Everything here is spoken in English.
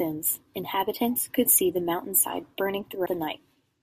Athens, inhabitants could see the mountainside burning throughout the night.